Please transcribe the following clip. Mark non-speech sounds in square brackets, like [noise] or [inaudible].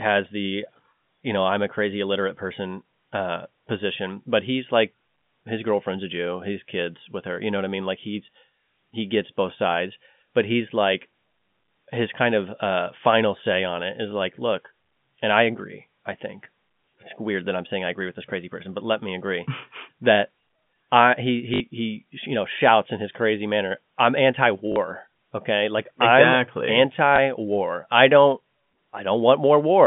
has the, you know, I'm a crazy illiterate person uh, position, but he's like his girlfriend's a Jew, his kids with her. You know what I mean? Like he's he gets both sides, but he's like his kind of uh, final say on it is like, look, and I agree. I think it's weird that I'm saying I agree with this crazy person, but let me agree [laughs] that I he he he you know shouts in his crazy manner. I'm anti-war. Okay, like exactly. I'm anti-war. I don't I don't want more war.